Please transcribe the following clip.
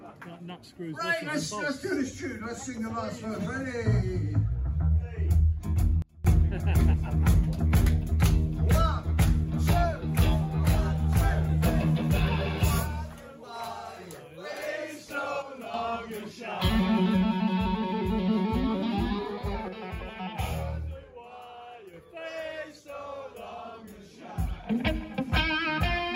Like nut screws. Right, let's, let's do this tune. Let's sing the last verse. Ready?